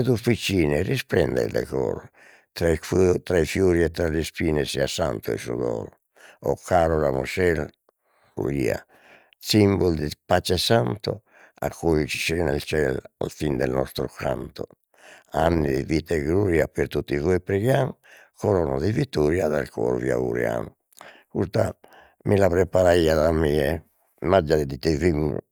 officine risplenda il decor tra i tra i fiori e tra le spine sia santo il sudor o caro ramoscello simbolo di pace santo accoglici nel ciel al fin del nostro canto anni di vita e gloria per tutti voi preghiam di vittoria dal cuore vi auguriamo, custa mi la preparaiat a mie immaginadi ite fimus